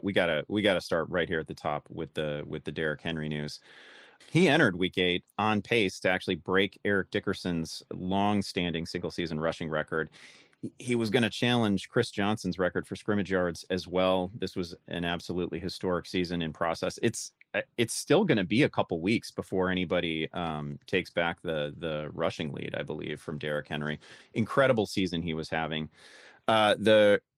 we gotta we gotta start right here at the top with the with the Derrick Henry news. He entered week eight on pace to actually break Eric Dickerson's long-standing single-season rushing record he was going to challenge Chris Johnson's record for scrimmage yards as well. This was an absolutely historic season in process. It's uh, it's still going to be a couple weeks before anybody um, takes back the the rushing lead, I believe, from Derrick Henry. Incredible season he was having. Uh, the